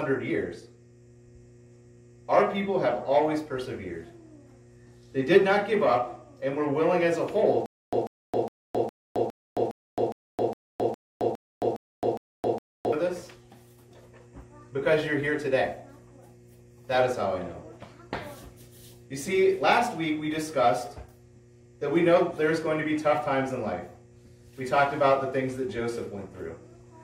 hundred years, our people have always persevered. They did not give up and were willing as a whole this? Because you're here today. That is how I know. You see, last week we discussed that we know there's going to be tough times in life. We talked about the things that Joseph went through.